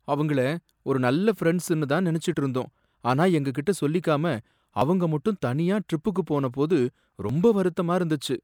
அவங்கள ஒரு நல்ல ஃபிரெண்ட்ஸ்னு தான் நினைச்சுட்டு இருந்தோம் ஆனா எங்க கிட்ட சொல்லிக்காம அவங்க மட்டும் தனியா ட்ரிப்யுக்கு போன போது ரொம்ப வருத்தமா இருந்துச்சு.